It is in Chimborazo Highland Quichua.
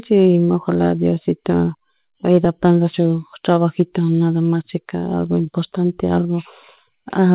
canchik ojala Diosito ayudapan shuk trabajitowan nada mas algo importante o algo